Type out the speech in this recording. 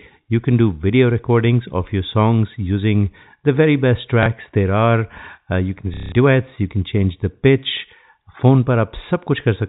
you can do video recordings of your songs using the very best tracks there are you can duets you can change the pitch phone पर आप सब कुछ कर सकते